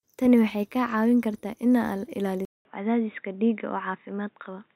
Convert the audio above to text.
Tani waxay kaa caawin kartaa inaad ilaaliso cadaadiska dhiigga oo caafimaad qaba.